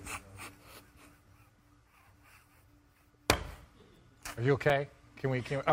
Are you okay? Can we? Can we okay.